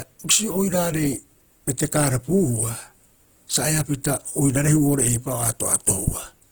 bisio oiraarei betekaarapiuhua, sa eapita oirarehuu oo'ore eipa'oo a ato'atohua.